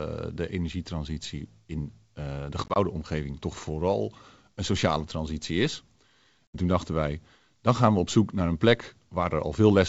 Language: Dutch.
de energietransitie in eh, de gebouwde omgeving toch vooral een sociale transitie is. En toen dachten wij, dan gaan we op zoek naar een plek waar er al veel lessen